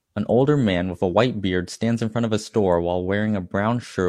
An older man with a white beard stands in front of a store while wearing a brown shirt